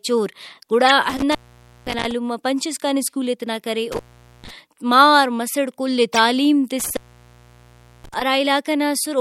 چور۔ گڑا لمہ پنچ scan school ئے تینا کرے مار مسڑ کلے تعلیم ہرا علاقہ نا اسر او